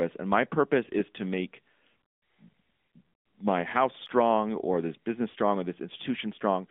and my purpose is to make my house strong or this business strong or this institution strong.